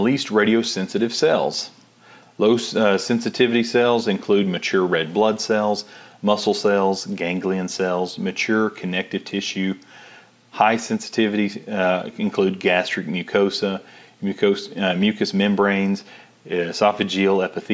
least radiosensitive cells. Low uh, sensitivity cells include mature red blood cells, muscle cells, ganglion cells, mature connective tissue. High sensitivity uh, include gastric mucosa, mucos, uh, mucous membranes, uh, esophageal